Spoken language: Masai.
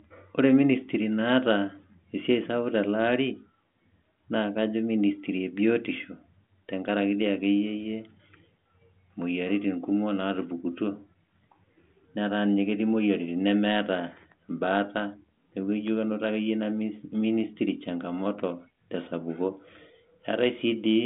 Ore ministry naata esiai sapuk tele ari naa kajo ministry e biotisho, tenkaraki doi akeyiyie moyiaritin kumok naatupukutuo netaa ninye kitii moyiaritin nemeeta baata niaku ijo doi akeyie yie kenoto ina ministry changamoto te sapuko. Eeta sii dii